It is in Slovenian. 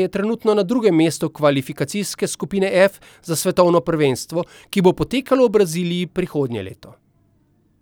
je trenutno na drugem mestu kvalifikacijske skupine F za svetovno prvenstvo, ki bo potekalo v Braziliji prihodnje leto.